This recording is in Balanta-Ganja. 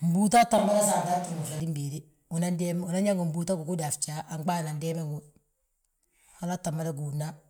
Mbúutaa tta mada saante aa ttúm fladím béede, unan ñaa mbúuta gigudi a fjaa anɓaana anyaana ndeeme wi. Halaa tta mada gúudna